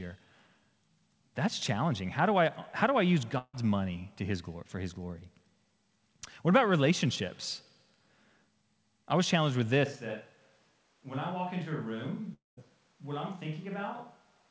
year. That's challenging. How do I how do I use God's money to his glory for his glory? What about relationships? I was challenged with this that when I walk into a room, what I'm thinking about is not